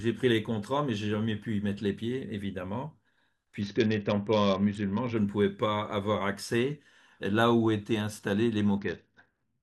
j'ai pris les contrats, mais j'ai jamais pu y mettre les pieds, évidemment, puisque n'étant pas musulman, je ne pouvais pas avoir accès là où étaient installées les moquettes,